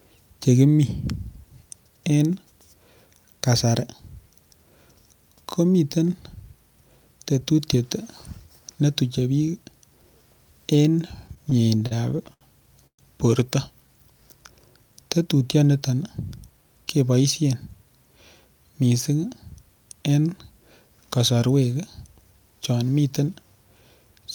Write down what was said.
chekimi en kasari komitei tetutyet netuchei biik eng' mieindoab borto tetutyoniton keboishen mising' en kasarwek chon miten